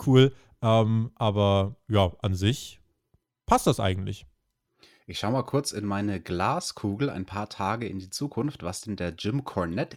Cool. Ähm, aber ja, an sich passt das eigentlich. Ich schaue mal kurz in meine Glaskugel ein paar Tage in die Zukunft, was denn der Jim Cornette